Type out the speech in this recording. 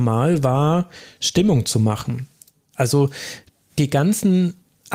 normal war, Stimmung zu machen. Also die ganzen